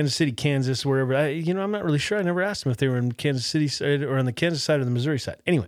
Kansas City, Kansas, wherever. I, you know, I'm not really sure. I never asked them if they were in Kansas City or on the Kansas side or the Missouri side. Anyway.